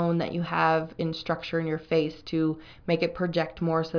that you have in structure in your face to make it project more so